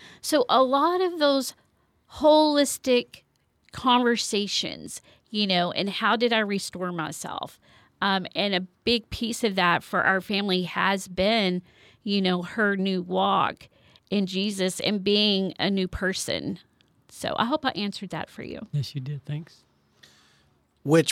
So, a lot of those holistic conversations, you know, and how did I restore myself? Um, and a big piece of that for our family has been, you know, her new walk in Jesus and being a new person so I hope I answered that for you. Yes, you did. Thanks. Which